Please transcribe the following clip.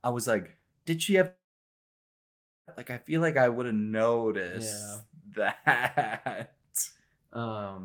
I was like, "Did she have Like I feel like I would have noticed yeah. that. Um